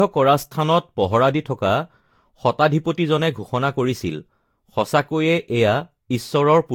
কৰা স্থানত পহৰা দি থকা শতাধিপতিজনে ঘোষণা কৰিছিল, ""সঁচাকৈয়ে এয়া ঈশ্বৰৰ